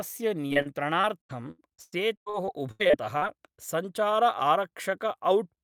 नियन्त्रणार्थं सेतोः उभयतः सञ्चारआरक्षकऔट्पोस्ट्